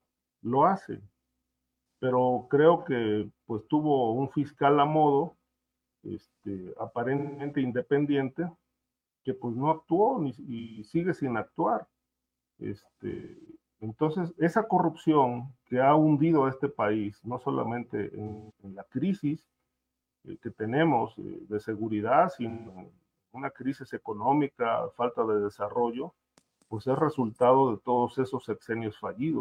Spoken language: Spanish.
lo hace. Pero creo que pues tuvo un fiscal a modo, este, aparentemente independiente, que pues no actuó ni, y sigue sin actuar. entonces, esa corrupción que ha hundido a este país, no solamente en la crisis, eh, que tenemos eh, de seguridad, sino en una crisis económica, falta de desarrollo, pues es resultado de todos esos sexenios fallidos